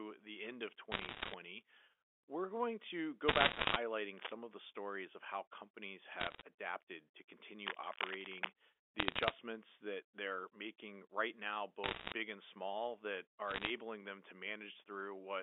the end of 2020, we're going to go back to highlighting some of the stories of how companies have adapted to continue operating the adjustments that they're making right now, both big and small, that are enabling them to manage through what,